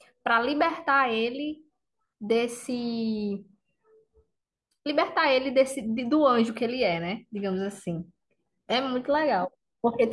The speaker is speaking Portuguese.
para libertar ele desse. Libertar ele desse de- do anjo que ele é, né? Digamos assim. É muito legal. Porque,